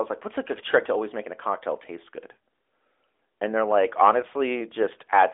was like, "What's a good trick to always making a cocktail taste good?" And they're like, "Honestly, just add